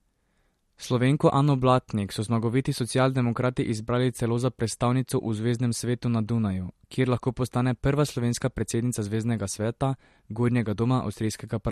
Slovenko Ano Blatnik so zmagoviti socialdemokrati izbrali celo za predstavnico v zveznem svetu na Dunaju, kjer lahko postane prva slovenska predsednica zveznega sveta, gornjega doma avstrijskega